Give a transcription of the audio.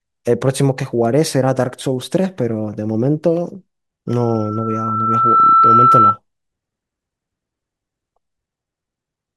El próximo que jugaré será Dark Souls tres pero de momento no, no voy a, no voy a jugar. De momento no.